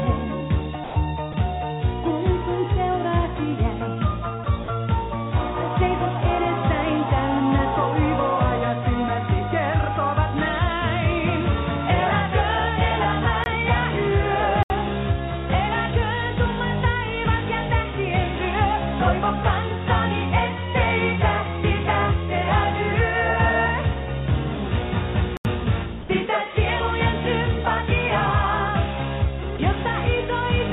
hoy papá.